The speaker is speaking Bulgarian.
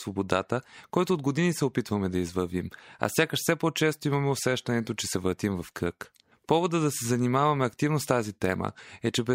свободата, който от години се опитваме да извървим, а сякаш все по-често имаме усещането, че се въртим в кръг. Повода да се занимаваме активно с тази тема е, че през